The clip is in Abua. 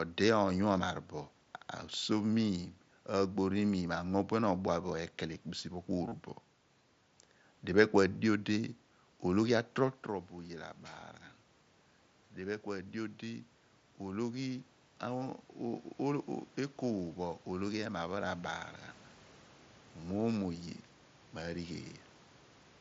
ode oony pho omar bo asuph miim, aagbo rimiim ango buen obua bo eekeela ekpisi pho ku oru bo. diphe ku adi odi torobo oye olugh pho r'abaal ghan opo ku adio di ologhi ekool, ologhi ehma pho r'abaal ghan mọ omoom oye marigheel,